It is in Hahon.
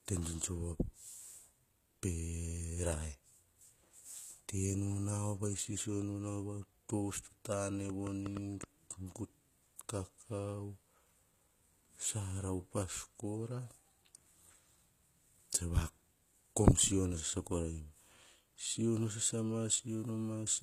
Te geovo va pe rai, te nu nau vai isi so, nu tovus to tane, sara upas kora, kom sisono sasa korai. Siono susa